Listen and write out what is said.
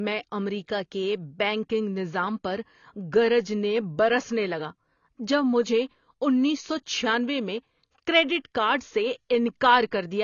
میں امریکہ کے بینکنگ نظام پر گرجنے برسنے لگا جب مجھے اُنیس سو چھیانوے میں کریڈٹ کارڈ سے انکار کر دیا